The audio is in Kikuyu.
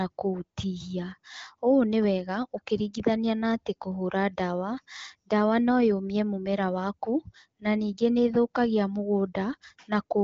kũũtihia, ũũ nĩ wega, ũkĩringithania na atĩ kũhũra ndawa, ndawa noyũmie mũmera waku, ningĩ nĩthũkagia mũgũnda, na